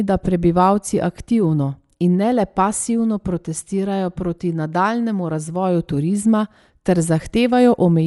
da prebivalci aktivno, in ne le pasivno protestirajo proti nadaljnjemu razvoju turizma ter zahtevajo